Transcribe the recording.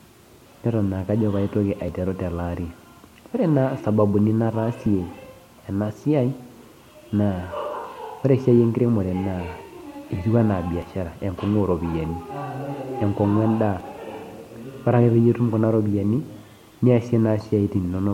, neton naake ajo pee aitoki aiteru teleari . Ore naa sababuni nataasie enasiai naa ore esiai enkiremore naa etiu anaa biashara entumoto oropiyiani , enkongu endaa , ore ake peyie itum kuna ropiyiani niasie naa siatin inonok